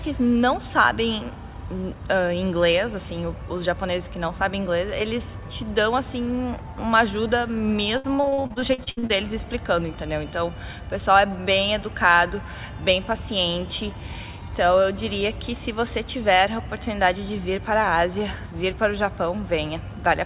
que não sabem uh, inglês, assim, os japoneses que não sabem inglês, eles te dão assim uma ajuda mesmo do jeitinho deles explicando, entendeu? Então, o pessoal é bem educado, bem paciente. Então, eu diria que se você tiver a oportunidade de vir para a Ásia, vir para o Japão, venha, vale a